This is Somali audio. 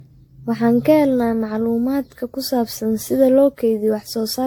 Waxaan ka helnaa macluumaadka ku saabsan sida loo kaydiyo wax soo